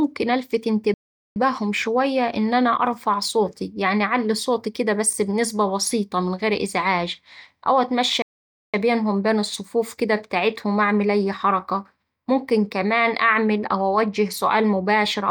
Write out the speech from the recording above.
ممكن ألفت انتباهم شوية إن أنا أرفع صوتي يعني أعلي صوتي كدا بس بنسبة بسيطة من غير ازعاج، أو أتمشى بينهم بين الصفوف كدا بتاعتهم أعمل أي حركة، ممكن كمان أعمل أو أوجه سؤال مباشر